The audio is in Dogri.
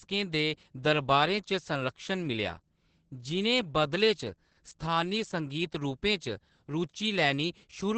दे दरबारें च संरक्षण मिलेआ, जि'नें बदले च स्थानी संगीत रूपें च रुचि लैनी शुरू